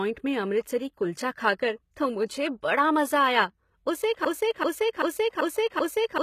Joint में अमृतसरी कुल्चा खाकर तो मुझे बड़ा मज़ा आया। उसे